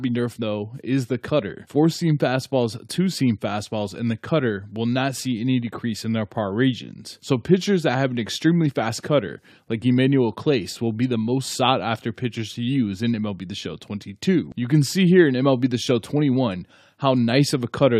be nerfed though is the cutter. Four seam fastballs, two seam fastballs, and the cutter will not see any decrease in their par regions. So pitchers that have an extremely fast cutter, like Emmanuel Clase, will be the most sought after pitchers to use in MLB The Show 22. You can see here in MLB The Show 21 how nice of a cutter